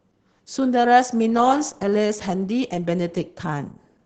Sundaresh Menon Ellice Handy and Benedict Tan